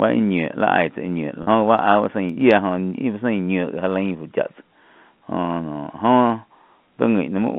báh ih ñiu li aig tsáh íh ñiu la jo bá aú uh zain yíah jóh ih úh zain ñiu gi já lain fú chá tsáh jo no áh joh tó ngi íh muo